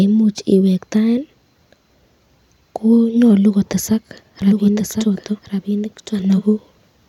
neimuchi iwektaen ko nyolu kotesak rapinik choton anan ko